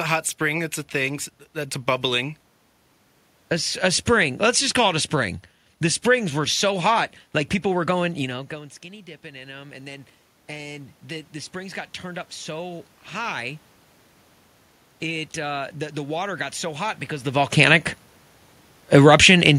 a hot spring. That's a thing. That's a bubbling. A, a spring. Let's just call it a spring. The springs were so hot, like people were going, you know, going skinny dipping in them, and then and the the springs got turned up so high. It uh, the the water got so hot because the volcanic eruption in